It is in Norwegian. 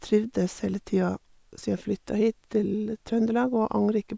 trivdes hele tida sia jeg flytta hit til Trøndelag, og jeg angrer ikke